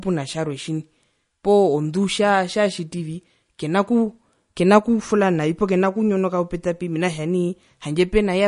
puna tjarwe tjii poo ndu tja tja tjativi kenaku kenaku kufula navi poo kena kunyonoka pupetapi mena rokutjanai tjandje pena yarwe